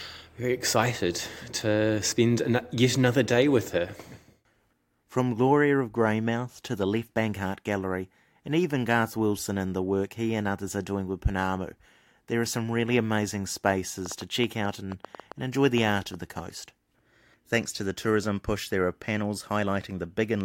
very excited to spend an- yet another day with her. From Gloria of Greymouth to the Left Bank Art Gallery, and even Garth Wilson and the work he and others are doing with pounamu, there are some really amazing spaces to check out and, and enjoy the art of the coast. Thanks to the tourism push, there are panels highlighting the big and